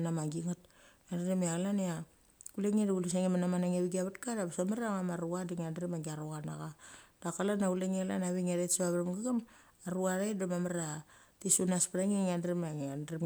na ma gitngeth. Ngia drem ia calan ia, kulenge da chuseng ne manam man na nge va gia vatka da be mamara anaganga ma rucha di ngia drem ia giaro cha na cha. Daka calan a chuie chalan calan avik da ngia thet sa vathum gam, rura te da mamar a ti sunas ptha nge ngia drem ia ngia drum